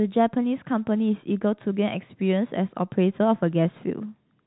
Japanese company is eager to gain experience as operator of a gas field